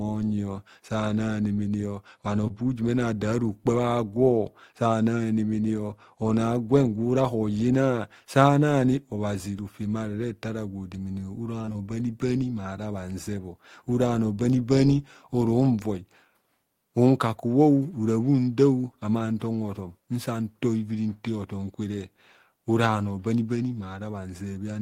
bhonyio sana anemeneo bhano ba ijume ne bhada rokpa bha gwo sana anemene onor a'gwen gwora oyina sani obhazi rofem mara re tar ara agwo hodemene ora bhanor bani bani mara bhan zebho ora bhano bani bani morunvoi nkakubho ora bhudao mman tongho tom nsanto iviri te hotom kwere ora bhano bani bani mara bhanze